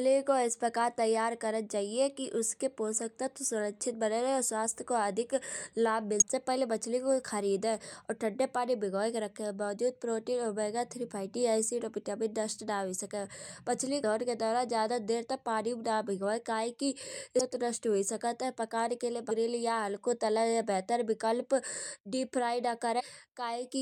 मछली को एस प्रकार तैयार करन चाहिए कि उसके पोषक तत्व सुरक्षित बने रहे। स्वस्थ को अधिक लाभ मिल सबसे पहले मछली को खरीदे और ठंडे पानी में भिगोये के रखे। मौजूद प्रोटीन ओमेगा थ्रीफाइटि एसिड और विटामिन नष्ट न हुई सके। मछली धोयें के टाइम ज्यादा देर पानी में न भिगोये। कायकी तत्व नष्ट हुई सकत है। पक्कन के लेये ग्रिल या हल्को तले या बेहतर विकल्प डीप फ्राई न करे। कायकी